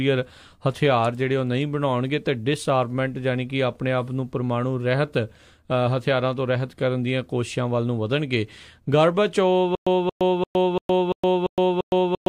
ਹਥਿਆਰ ਜਿਹੜੇ ਉਹ ਨਹੀਂ ਬਣਾਉਣਗੇ ਤੇ ਡਿਸਆਰਮਮੈਂਟ ਯਾਨੀ ਕਿ ਆਪਣੇ ਆਪ ਨੂੰ ਪਰਮਾਣੂ ਰਹਿਤ ਹਥਿਆਰਾਂ ਤੋਂ ਰਹਿਤ ਕਰਨ ਦੀਆਂ ਕੋਸ਼ਿਸ਼ਾਂ ਵੱਲ ਨੂੰ ਵਧਣਗੇ ਗਾਰਬਾਚੋਵ